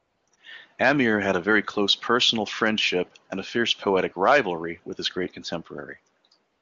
Amir had a very close personal friendship-and a fierce poetic rivalry-with his great contemporary.